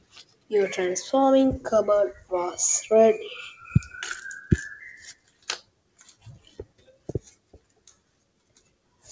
your transforming cupboard was ready.